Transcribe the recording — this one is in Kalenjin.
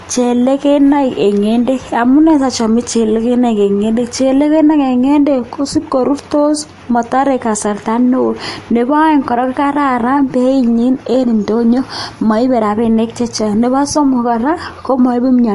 chelegenoik en ngendek, amune siochome chelegenoik en ngendek ko ngamun isikurtos motore kasarta neo, nebo oeng kora kokararan beinyii en indonyoo amoibe rabinik chechang. Nebo somok kora komoibu